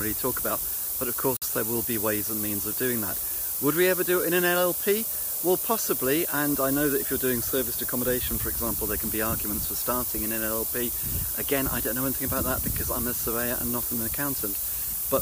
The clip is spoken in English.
really talk about, but of course there will be ways and means of doing that. Would we ever do it in an LLP? Well, possibly, and I know that if you're doing serviced accommodation, for example, there can be arguments for starting in an LLP. Again, I don't know anything about that because I'm a surveyor and not an accountant. But